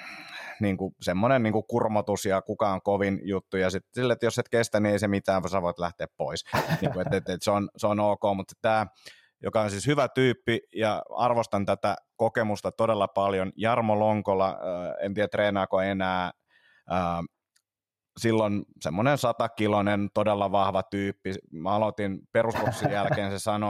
niin kuin semmoinen niin kuin kurmotus ja kukaan kovin juttu, ja sitten sille, että jos et kestä, niin ei se mitään, sä voit lähteä pois. niin kuin, että, että, että se, on, se on ok, mutta tämä joka on siis hyvä tyyppi ja arvostan tätä kokemusta todella paljon. Jarmo Lonkola, en tiedä treenaako enää, silloin semmoinen satakiloinen, todella vahva tyyppi. Mä aloitin peruskurssin jälkeen, se sanoi,